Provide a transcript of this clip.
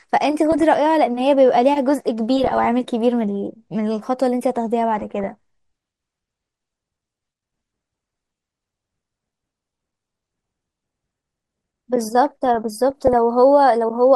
فانت خدي رايها لان هي بيبقى ليها جزء كبير او عامل كبير من ال- من الخطوه اللي انت هتاخديها بعد كده بالظبط بالظبط لو هو لو هو